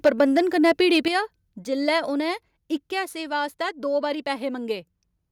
प्रबंधन कन्नै भिड़ी पेआ जेल्लै उ'नें इक्कै सेवा आस्तै दो बारी पैहे मंगे।